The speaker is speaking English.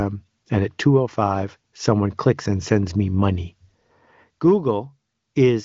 and at 2:05 someone clicks and sends me money. Google is